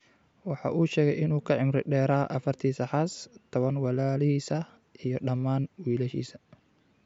Waxa uu sheegay in uu ka cimri dheeraa afartiisa xaas, tobaan walaalihiis ah iyo dhammaan wiilashiisa.